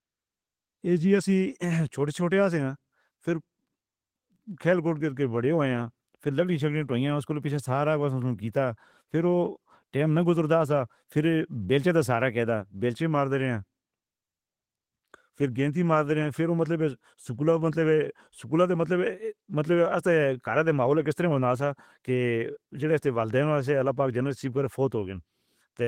اےجی اسی چھوٹے چھوٹے آسے نہ، پھر کھیل کود کر کے وڈے ہو آیا۔ پھر لکڑی شکنی ٹویاں، اُس دے پِچھے سارا کم آسوں کیتا۔ پھر اوہ وقت نہ گُزردا آسا۔ پھر بیلچے دا سارا کیڈا، بیلچے مارت رہے ہن۔ پھر گیند وی مارت رہے۔ پھر مطلب اسکول. مطلب اسکول. مطلب مطلب آستے گھر دے ماحول کس طرح ہوندا آساں کے جیہڑے اِستے والدین اللہ پاک جنم آسّیب کر فوت ہو گئین۔ تے